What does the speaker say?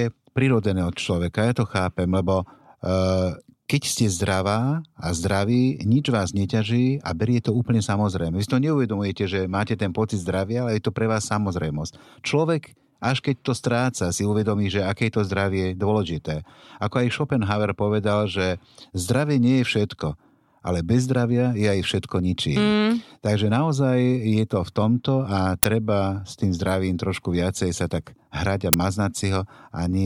prirodzené od človeka, ja to chápem, lebo uh, keď ste zdravá a zdraví, nič vás neťaží a berie to úplne samozrejme. Vy si to neuvedomujete, že máte ten pocit zdravia, ale je to pre vás samozrejmosť. Človek až keď to stráca, si uvedomí, že aké je to zdravie dôležité. Ako aj Schopenhauer povedal, že zdravie nie je všetko, ale bez zdravia je aj všetko ničí. Mm. Takže naozaj je to v tomto a treba s tým zdravím trošku viacej sa tak hrať a maznať si ho a